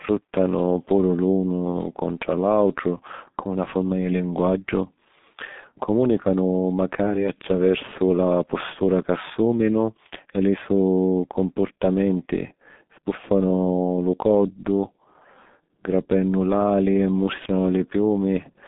sfrùttanu puru l'unu contra l'àutru comu na forma di linguaggiu. Cumùnicanu macari attraversu la postura ca assùminu e li so cumpurtamenti sbuffannu lu coddu, grapennu l'ali e mustrannu li piumi.